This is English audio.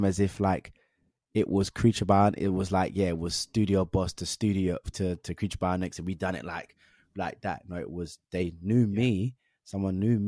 as if like it was Creature Bionics. It was like, yeah, it was studio boss to studio to, to Creature Bionics and we done it like like that. No, it was they knew me, someone knew